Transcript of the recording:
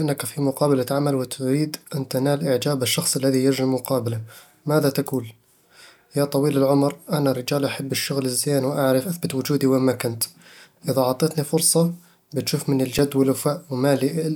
بأنك في مقابلة عمل وتريد أن تنال إعجاب الشخص الذي يجري المقابلة. ماذا تقول؟ يا طويل العمر، أنا رجال أحب الشغل الزين وأعرف أثبت وجودي وين ما كنت إذا عطيتني فرصة، بتشوف مني الجدّ والوفاء، ومالي